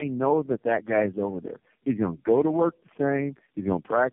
know that that guy's over there. He's going to go to work the same. He's going to practice